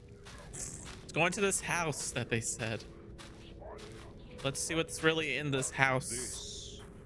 Let's go into this house that they said. Let's see what's really in this house.